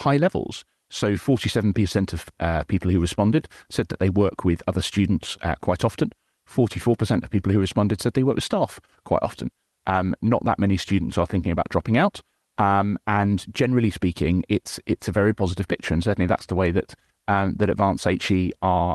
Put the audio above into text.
high levels. So, 47% of uh, people who responded said that they work with other students uh, quite often. 44% of people who responded said they work with staff quite often. Um, not that many students are thinking about dropping out. Um, and generally speaking, it's it's a very positive picture, and certainly that's the way that um, that Advance HE are